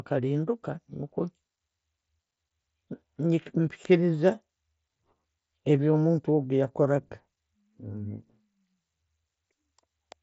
bakarinduuka nikwo mpikiriize ebyo'muntu ogwo byeyakoraga.